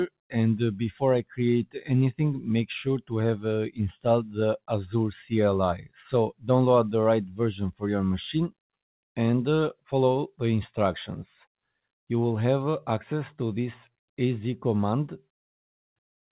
and uh, before I create anything make sure to have uh, installed the Azure CLI. So download the right version for your machine and uh, follow the instructions. You will have access to this AZ command